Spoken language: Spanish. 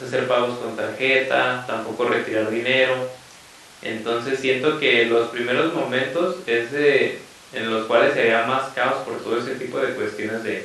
hacer pagos con tarjeta, tampoco retirar dinero. Entonces siento que los primeros momentos es de en los cuales sería más caos por todo ese tipo de cuestiones de,